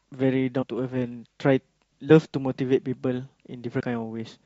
very down to earth and try love to motivate people in different kind of ways